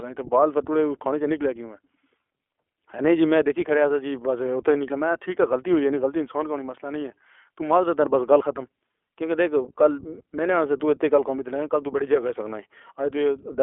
تو بال پھر تو ڈے کھانے نکلے گی۔ ہے نا جی میں دیکھی کرے۔ آج جی بس اتنی میں ٹھیک ہے۔ غلطی ہوئی، اَنی غلطی سون کون سی نہیں ہے۔ تو مار دے تو بس گل ختم، کیونکہ دیکھ۔ کل میں نے تو اِتّے کل کام کل تو بڑی جگہ ہے۔ دس